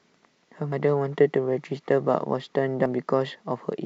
her mother wanted to register but was turned down because of her